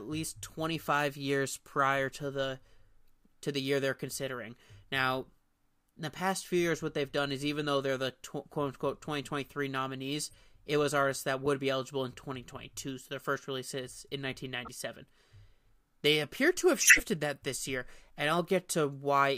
least 25 years prior to the to the year they're considering now, in the past few years, what they've done is even though they're the tw- quote unquote 2023 nominees, it was artists that would be eligible in 2022, so their first release is in 1997. They appear to have shifted that this year, and I'll get to why